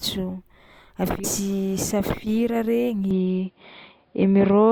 avy misy safira regny, émeraude,